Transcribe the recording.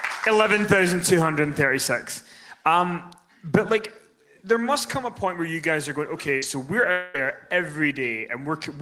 Eleven thousand two hundred thirty-six, um, but like there must come a point where you guys are going, okay, so we're there every day and we're,